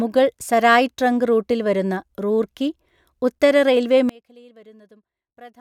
Mughal Sarai trunk റൂട്ടിൽ വരുന്ന റൂർക്കി, ഉത്തര റെയിൽവേ മേഖലയിൽ വരുന്നതും പ്രധാന